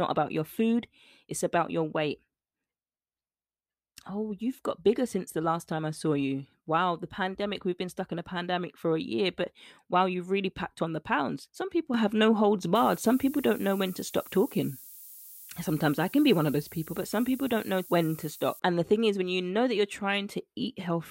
not about your food, it's about your weight. Oh, you've got bigger since the last time I saw you. Wow, the pandemic, we've been stuck in a pandemic for a year, but wow, you've really packed on the pounds. Some people have no holds barred. Some people don't know when to stop talking. Sometimes I can be one of those people, but some people don't know when to stop. And the thing is, when you know that you're trying to eat healthier